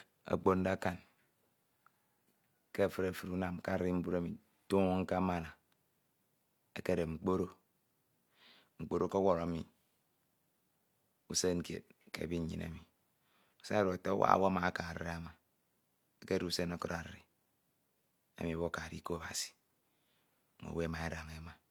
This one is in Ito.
okponde Akon ke efuri efuri arimbud emi ekere mkporo. Mkporo ọkọwọrọ mi usen kied ke ebi nnyin emi usen oro ata adiwak owu ama aka adiri ama edi usen emi ata adiwak owu akade adiri edi usen iko Abasi mm'owu ema adaña ema